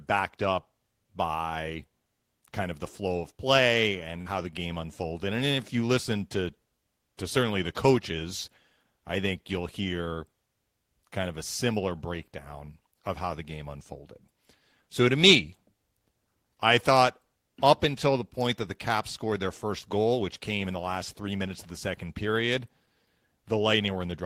backed up by kind of the flow of play and how the game unfolded. And if you listen to to certainly the coaches, I think you'll hear kind of a similar breakdown of how the game unfolded. So to me, I thought up until the point that the Caps scored their first goal, which came in the last three minutes of the second period, the Lightning were in the